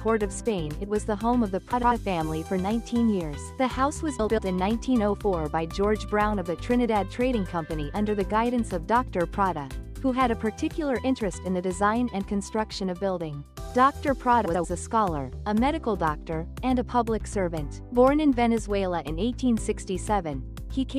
Port of Spain it was the home of the Prada family for 19 years. The house was built in 1904 by George Brown of the Trinidad Trading Company under the guidance of Dr. Prada, who had a particular interest in the design and construction of building. Dr. Prada was a scholar, a medical doctor, and a public servant. Born in Venezuela in 1867, he came